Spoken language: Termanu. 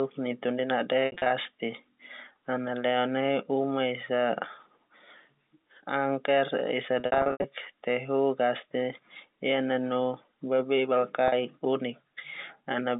nade Ghasti an leo nai uma angker esa dalek tehu Ghasti ia nanu babe'i balkaik unik te no an